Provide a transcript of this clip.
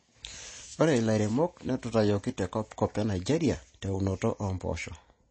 Ore ilairemok netutayioki te kopkop e Nigeria teunoto oo mpoosho.